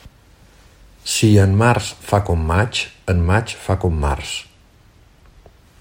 Si en març fa com maig, en maig fa com març.